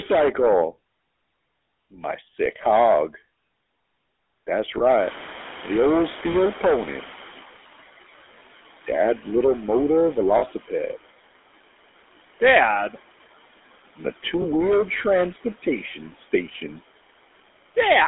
My sick hog. That's right, the old steel pony. Dad's little motor velocipede. Dad? in the two wheeled transportation station.